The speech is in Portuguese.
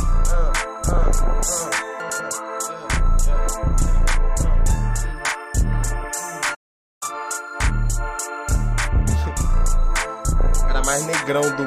mais negrão do